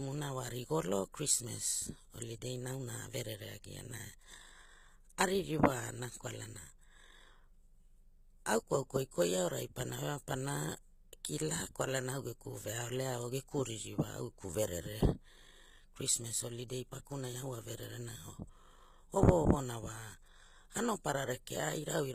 taimuna wa, rigolo krimas olidei auna averere agiana. Aririwaana kwalana au kwau koikoi aorai pana, pana kila kwalana au geku veaolea oo geku ririwa au geku verere, krismas olidei pakunai au averena ovoovona anopara rekea irauirau